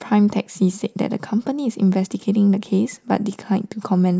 Prime Taxi said that the company is investigating the case but declined to comment